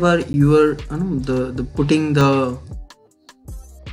you are you know, the, the putting the